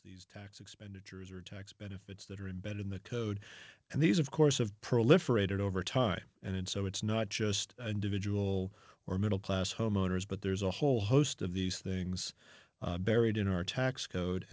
these tax expenditures or tax benefits that are embedded in the code, and these, of course, have proliferated over time. And so it's not just individual or middle class homeowners, but there's a whole host of these things uh, buried in our tax code,